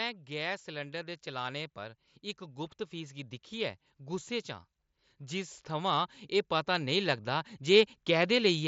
में गैस सलैंडरै दे चलानै पर इक गुप्त फीसा गी दिक्खियै गुस्से च आं, जिस थमां एह् पता नेईं लगदा जे एह् कैह्दे लेई